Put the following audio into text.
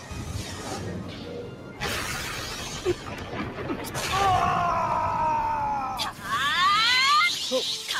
金は